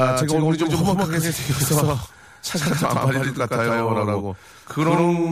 제가 얼굴이 좀 험악하게 생겨서 차가 더 안 팔릴 것 같아요. 라고. 그런